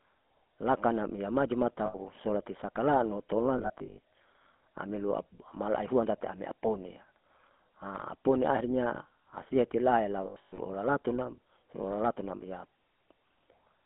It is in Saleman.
lakanam iamajuma tahu solakisalam hutuulan tati amilua mala aihulan tati aponia aponi ahirnya hasite lahi lasulu olalatunam olalatunam ia